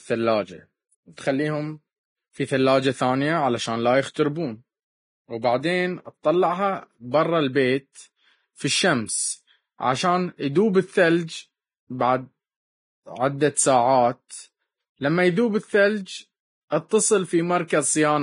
الثلاجة وتخليهم في ثلاجة ثانية وبعدين تطلها برة في الشمس علشان يذوب الثلج بعد عدة ساعات لمي يذوب الثلج وتتصل في مركز صيانة